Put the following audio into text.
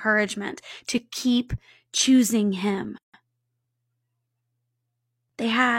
encouragement to keep choosing him. They had